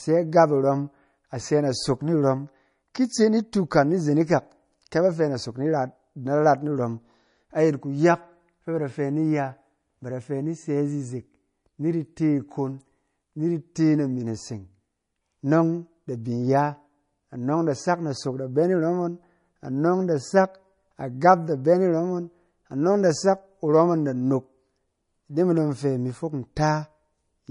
sɛ agap irɔm, a sɛ nasok ni rɔm. Ki i tse nitu kan ni zen ikak, kɛ ba fɛ nasok irat, na rat ni rɔm ayɛt kayak fɛ ba da fɛ ni ya, ba da fɛ ni sɛ izizek, ni di te ikong, ni di te name naseng, nɔng da bin ya. Anɔng da sak nasok da bɛ ni rɔm ngɔn, anɔng da sak agap da bɛ ni rɔm ngɔn, anɔng da sak kurom ngɔn da nok. Ide me dɔng fɛ i mi fok nta